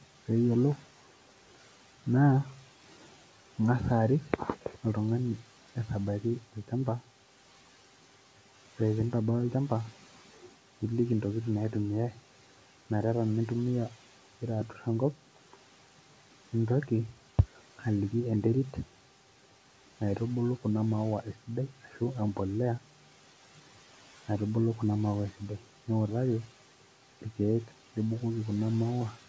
peyiolou naa ing'as arik oltung'ani aitabaiki olchamba ore pintabaya olchamba niliki intokiting naitumiae inareta nintumia ingira aturr enkop nintoki aliki enterit naitubulu kuna maua esidai ashu empoleya naitubulu kuna maua esidai niutaki irkeek libukoki kuna maua